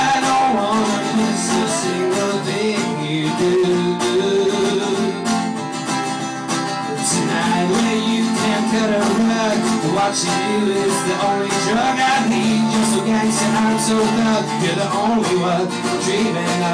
what you is the only drug I need You're so gangster, I'm so thug You're the only one I'm dreaming